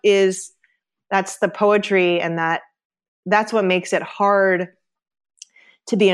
is that's the poetry and that that's what makes it hard to be